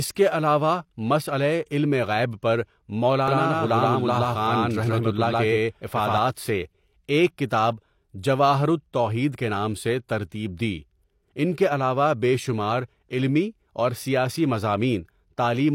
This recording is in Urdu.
اس کےعلاوہ مسئلہ علم غیب پرمولانا غلام الله خان رح کےافادات سےایک کتاب جواہرالتوحید کےنام سےترتیب دی ان کے علاوہ بےشمارعلمی اورسیاسی مضامین تعلیم